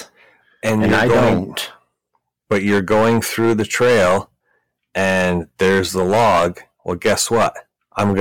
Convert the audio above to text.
and, and I going, don't. But you're going through the trail, and there's the log. Well, guess what? I'm going